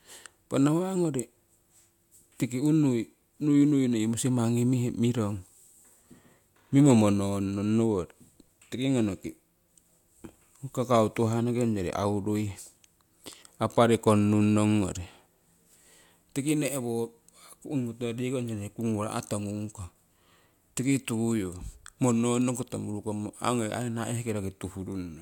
Impa nawa'ngori tiki unui nui nii musimangi mirong, mimmo mononong ho nowori tiki ngonoki ho kakau tuhahnoki ongyori aurui aparii konungnongyori tiki nehwoyu ongigoto ho yori kunurah tongunkong tiki tuyu monono koto murukomo aii naiheki roki tuuhrunnong